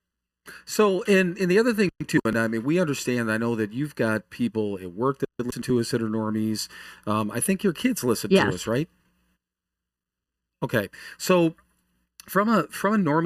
So, and and the other thing too, and I mean, we understand. I know that you've got people at work that listen to us that are normies. Um, I think your kids listen yes. to us, right? Okay, so from a from a normie